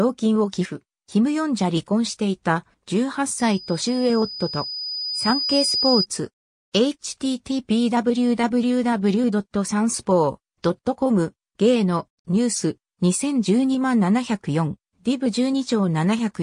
賞金を寄付。キム・ヨンジャ離婚していた18歳年上夫と、産経スポーツ、h t t p w w w s a n s p o c o m 芸のニュース2012万704リブ v 1 2兆704